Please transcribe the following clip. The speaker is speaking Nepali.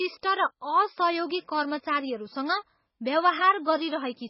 अशिष्ट र असहयोगी कर्मचारीहरूसँग व्यवहार गरिरहेकी